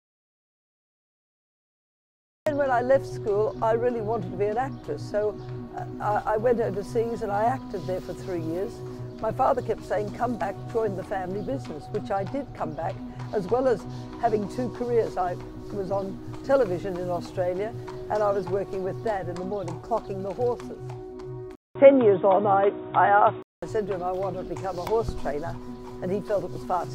then when I left school, I really wanted to be an actress. So uh, I, I went overseas and I acted there for three years. My father kept saying, come back, join the family business, which I did come back, as well as having two careers. I was on television in Australia and I was working with Dad in the morning clocking the horses. 10 years on, I, I asked, I said to him, I want to become a horse trainer, and he felt it was far